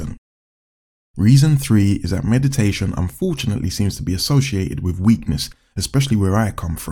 Reason three is that meditation unfortunately seems to be associated with weakness, especially where I come from.